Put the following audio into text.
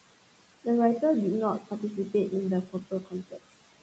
the writer did not participate in the photo contest